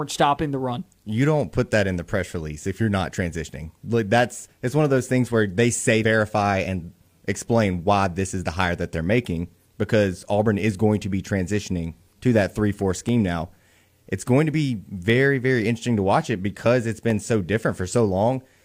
stopping the run. You don't put that in the press release if you're not transitioning. Like that's it's one of those things where they say verify and explain why this is the hire that they're making because Auburn is going to be transitioning to that 3-4 scheme now. It's going to be very very interesting to watch it because it's been so different for so long.